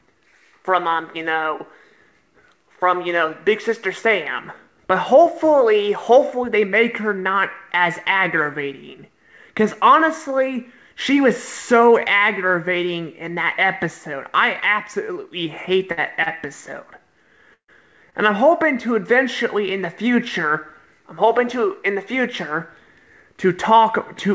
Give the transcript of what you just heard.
from um you know from, you know, Big Sister Sam. But hopefully, hopefully they make her not as aggravating. Because honestly, she was so aggravating in that episode. I absolutely hate that episode. And I'm hoping to eventually in the future, I'm hoping to in the future to talk to